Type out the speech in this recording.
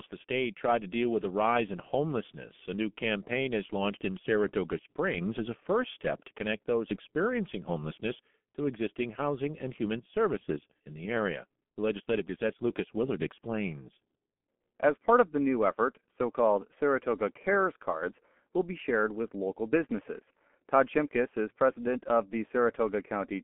the state try to deal with a rise in homelessness, a new campaign is launched in Saratoga Springs as a first step to connect those experiencing homelessness to existing housing and human services in the area. The Legislative Gazette's Lucas Willard explains. As part of the new effort, so called Saratoga Cares cards will be shared with local businesses. Todd Shimkus is president of the Saratoga County